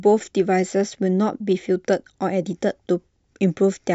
both devices will not be filtered or edited to improve their